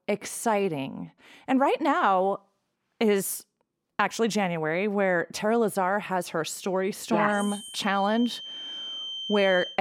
exciting. And right now is actually January, where Tara Lazar has her Storystorm yes. challenge, where